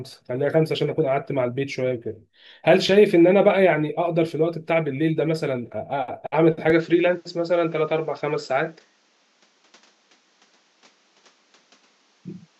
5 خليها 5 عشان اكون قعدت مع البيت شوية كده هل شايف ان انا بقى يعني اقدر في الوقت بتاع بالليل ده مثلا أ- أ- اعمل حاجة فريلانس مثلا 3 4 5 ساعات